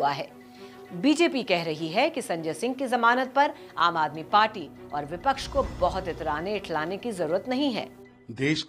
है बीजेपी कह रही है कि संजय सिंह की जमानत पर आम आदमी पार्टी और विपक्ष को बहुत इतराने इठलाने की जरूरत नहीं है देश